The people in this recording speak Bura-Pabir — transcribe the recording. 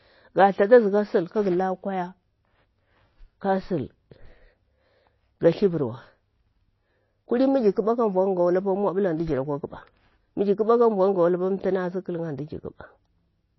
ga thatazi ka sil karaka kwaya kasil ga thiburwa kulini mi ga ƙaɓa ka vu'ya gakwa wula apa mauɗulo an tu jira kwa ƙaɓa mu jir ƙaɓa ka vu'ya ga ƙwa wula apa tha nasi kal'ya antu jir ƙaɓa